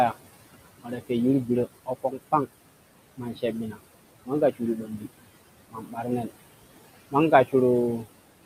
ya? Ma ta keyyuru biro man shebbina man gashshuro ɓandi man ɓarnan man gashshuru